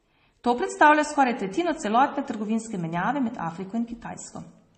To predstavlja skoraj tretjino celotne trgovinske menjave med Afriko in Kitajsko.